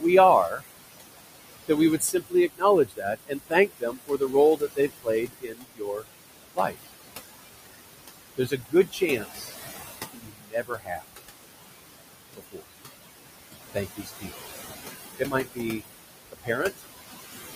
we are, that we would simply acknowledge that and thank them for the role that they've played in your life. There's a good chance that you never have before. Thank these people. It might be a parent,